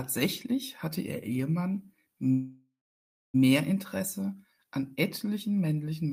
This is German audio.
Tatsächlich hatte ihr Ehemann mehr Interesse an etlichen männlichen